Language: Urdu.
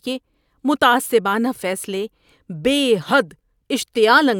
کے متعصبانہ فیصلے بے حد اشتعال